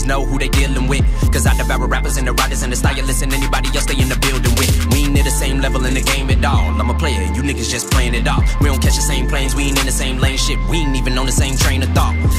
know who they dealing with. Cause I devour rappers and the writers and the stylists and anybody else they in the same level in the game at all. I'm a player, you niggas just playing it off. We don't catch the same planes, we ain't in the same lane. Shit, we ain't even on the same train of thought.